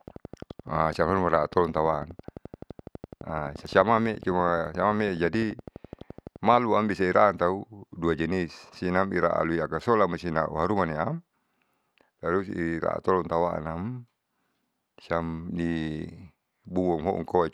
siam numa la atoluntauan siam mame'e cuma siam mame'e jadi maluam bisa iraan tau dua jenis sinam ira alui akasola masina auharumaniam tarus i raatoluntaun siam ni buah hamhoun koa